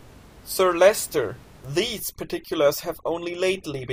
Sir Leicester, these particulars have only lately